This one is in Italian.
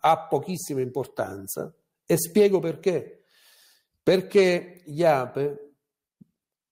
ha pochissima importanza e spiego perché. Perché gli ape,